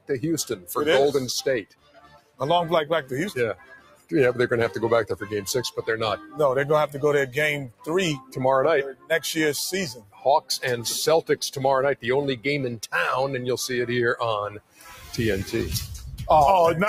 to Houston for it Golden is. State. A long flight back to Houston. Yeah. Yeah, but they're going to have to go back there for game six, but they're not. No, they're going to have to go to game three tomorrow night. Next year's season. Hawks and Celtics tomorrow night, the only game in town, and you'll see it here on TNT. Oh, oh now